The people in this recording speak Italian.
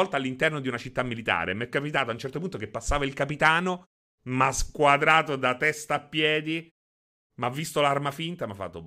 volta all'interno di una città militare. Mi è capitato a un certo punto che passava il capitano, ma squadrato da testa a piedi, ma ha visto l'arma finta, mi ha fatto